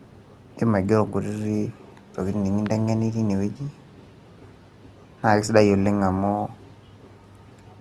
idim aigero inkuti tokitin nikinteng'eni teine. naa kisidai oleng amu